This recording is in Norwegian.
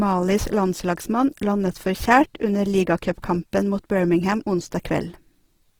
Malis landslagsmann landet forkjært under ligacupkampen mot Birmingham onsdag kveld.